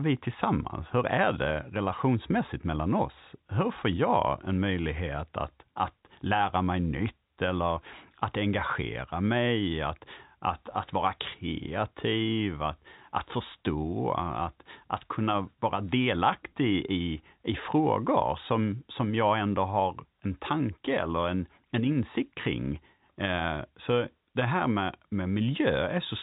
vi tillsammans? Hur är det relationsmässigt mellan oss? Hur får jag en möjlighet att, att lära mig nytt eller att engagera mig, att, att, att vara kreativ, att, att förstå, att, att kunna vara delaktig i, i frågor som, som jag ändå har en tanke eller en, en insikt kring. Eh, så det här med, med miljö är så